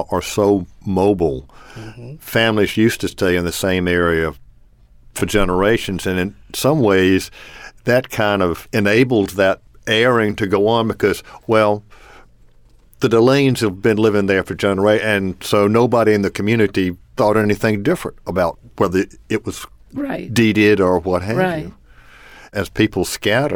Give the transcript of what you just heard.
are so mobile. Mm-hmm. Families used to stay in the same area for generations, and in some ways, that kind of enables that airing to go on because, well, the DeLaines have been living there for generations, and so nobody in the community thought anything different about whether it was right. deeded or what have right. you. As people scatter,